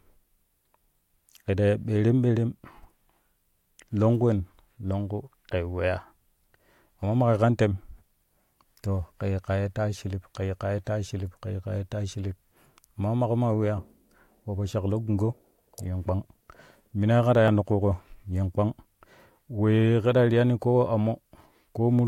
kɛ ta ya ɓeerem ɓeerem longku wen longku wen longku kɛ weya maƙo maa kan tem to kɛ yikka yei taa shilib kɛ yikka yei taa shilib kɛ yikka yei taa shilib amma maƙo maa weya wo po shaklo gungo yen kpang mina ye kɛ ya yaani ti ƙuƙo yen kpang wee kɛ ta riyani ko we ammo ko murgo